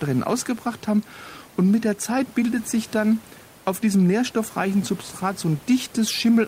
ausgebracht haben. Und mit der Zeit bildet sich dann auf diesem nährstoffreichen Substrat so ein dichtes,